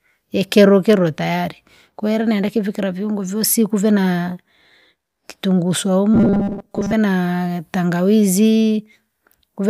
ikilukilu utayari kweri nenda kivikira viungo vyosi kuve naa kitunguu swaumu, kuve naa tangawizi, kuve